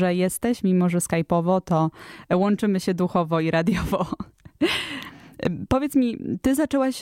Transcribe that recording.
że jesteś, mimo że skype'owo, to łączymy się duchowo i radiowo. Powiedz mi, ty zaczęłaś